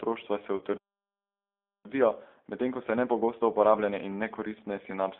otroštva se utrdijo, medtem ko se nepogosto uporabljene in nekoristne sinapse